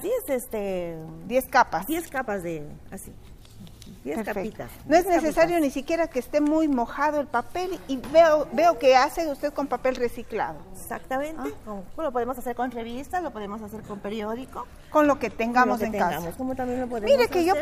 10, este... 10 capas. 10 capas de... así. 10 capitas. No es necesario ni siquiera que esté muy mojado el papel y veo, veo que hace usted con papel reciclado. Exactamente. Ah. lo podemos hacer con revistas, lo podemos hacer con periódico. Con lo que tengamos en casa. también Mire que yo